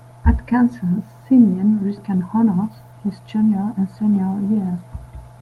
At Kansas, Simien received All-American honors his junior and senior years.